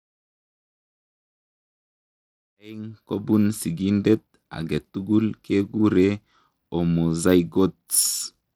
cheibe kebeberwek aeng' kobun sigindet age tugul kekure homozygotes.